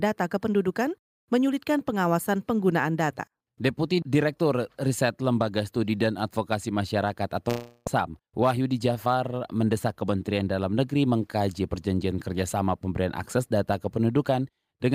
data kependudukan menyulitkan pengawasan penggunaan data. Deputi Direktur Riset Lembaga Studi dan Advokasi Masyarakat atau ELSAM, Wahyudi Jafar mendesak Kementerian Dalam Negeri mengkaji perjanjian kerjasama pemberian akses data kependudukan dengan